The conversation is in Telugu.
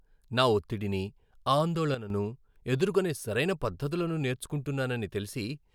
నా ఒత్తిడిని, ఆందోళనను ఎదుర్కొనే సరైన పద్ధతులను నేర్చుకుంటున్నానని తెలిసి